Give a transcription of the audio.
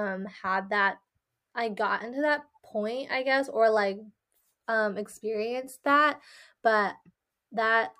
um had that. I got into that point, I guess, or like um experienced that, but that